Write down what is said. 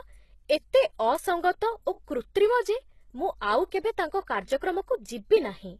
ଏତେ ଅସଙ୍ଗତ ଓ କୃତ୍ରିମ ଯେ ମୁଁ ଆଉ କେବେ ତାଙ୍କ କାର୍ଯ୍ୟକ୍ରମକୁ ଯିବି ନାହିଁ।